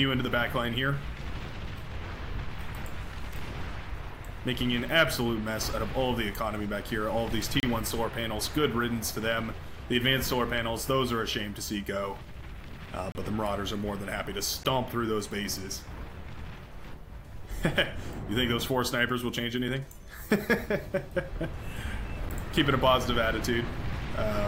into the back line here. Making an absolute mess out of all of the economy back here. All of these T1 solar panels, good riddance to them. The advanced solar panels, those are a shame to see go. Uh, but the Marauders are more than happy to stomp through those bases. you think those four snipers will change anything? Keeping a positive attitude. Uh,